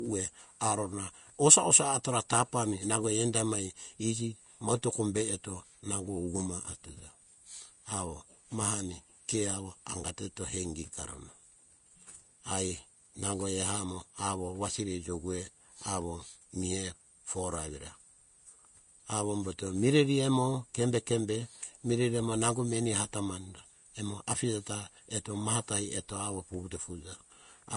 mi aruna, osa - osa atora tapa ami enda emai iji mauteko be guma atuja, awo maha mi ke awo angato hei ingikarana. Ai nango eha ami wasiri ai jukuea awo miea for a evira avomboto mire emo kembe - kembe, mireri emo nang meni eha ta manera amo afija ta eto maha tai eto vutofuja.